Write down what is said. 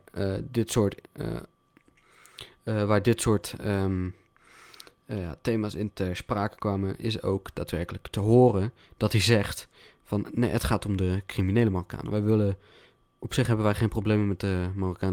dit soort, waar dit soort thema's in ter sprake kwamen, is ook daadwerkelijk te horen dat hij zegt van nee, het gaat om de criminele Marokkanen. Wij willen op zich hebben wij geen problemen met de Marokkanen